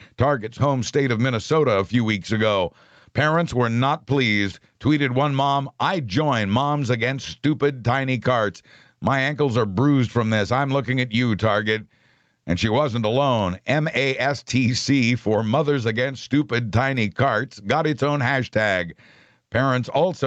Target's home state of Minnesota a few weeks ago. Parents were not pleased Tweeted one mom, I join moms against stupid tiny carts. My ankles are bruised from this. I'm looking at you, Target. And she wasn't alone. MASTC for Mothers Against Stupid Tiny Carts got its own hashtag. Parents also